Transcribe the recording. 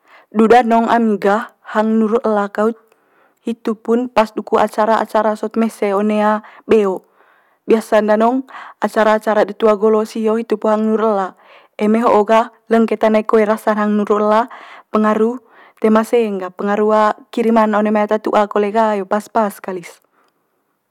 Du danong ami gah hang nuru ela kaut hitu pun pas duku acara acara sot mese one beo. Biasa'n danong acara acara de tu'a golo sio hitu po hang nuru ela, eme ho'o gah leng keta nai koe rasa hang nuru ela pengaru toe manga seng gah, pengaru kiriman one mai ata tu'a kole ga yo pas pas kali's.